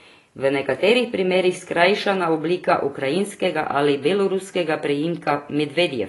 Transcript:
V nekaterih primerih skrajšana oblika ukrajinskega ali beloruskega priimka Medvedjev.